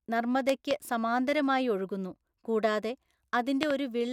നർമ്മദയ്ക്ക് സമാന്തരമായി ഒഴുകുന്നു, കൂടാതെ അതിന്റെ ഒരു